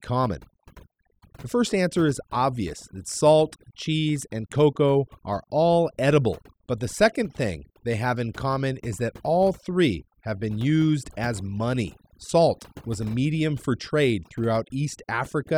common? The first answer is obvious that salt, cheese, and cocoa are all edible. But the second thing they have in common is that all three have been used as money. Salt was a medium for trade throughout East Africa